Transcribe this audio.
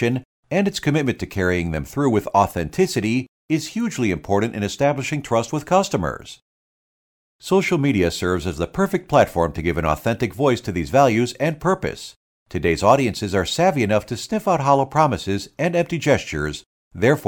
mission, and its commitment to carrying them through with authenticity is hugely important in establishing trust with customers. Social media serves as the perfect platform to give an authentic voice to these values and purpose. Today's audiences are savvy enough to sniff out hollow promises and empty gestures. Therefore,